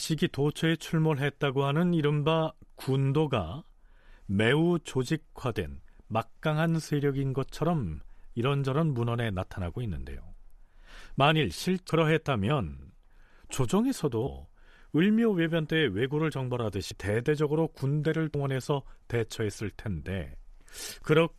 시기 도처에 출몰했다고 하는 이른바 군도가 매우 조직화된 막강한 세력인 것처럼 이런저런 문헌에 나타나고 있는데요. 만일 실제로 그러했다면 조정에서도 을묘 외변 때 왜구를 정벌하듯이 대대적으로 군대를 동원해서 대처했을 텐데 그렇게